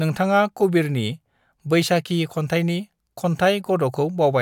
नोंथाङा कबीरनि बै साखी खन्थायनि खन्थाय गदखौ बावबाय